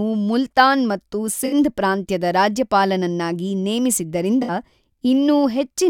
ಮುಲ್ತಾನ್ ಮತ್ತು ಸಿಂಧ್ ಪ್ರಾಂತ್ಯದ ರಾಜ್ಯಪಾಲನನ್ನಾಗಿ ನೇಮಿಸಿದ್ದರಿಂದ ಇನ್ನೂ ಹೆಚ್ಚಿನ